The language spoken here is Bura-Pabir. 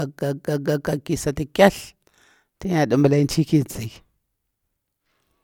guk- guk ki sati kith tin ya dunbala chi ki nzi,